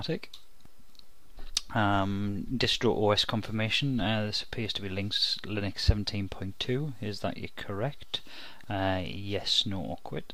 Um, distro OS confirmation. Uh, this appears to be Linux, Linux 17.2. Is that correct? Uh, yes, no, or quit.